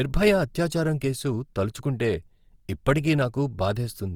నిర్భయ అత్యాచారం కేసు తలచుకుంటే ఇప్పటికీ నాకు బాధేస్తుంది.